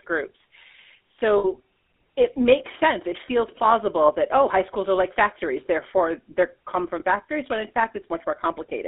groups so it makes sense it feels plausible that oh high schools are like factories therefore they come from factories when in fact it's much more complicated